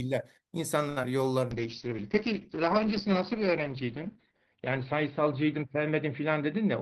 İlla insanlar yollarını değiştirebilir. Peki daha öncesinde nasıl bir öğrenciydin? Yani sayısalcıydım, sevmedim filan dedin de